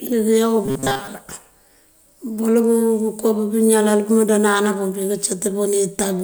mëëndíŋ yá opital, búwëlu búko bëëñalal bëëmëënţándanabun búbí këëncët búnitab